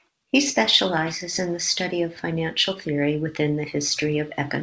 He specializes in the study of financial theory within the history of